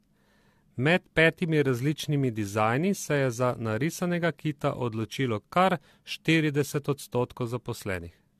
Med petimi različnimi dizajni se je za narisanega kita odločilo kar štirideset odstotkov zaposlenih.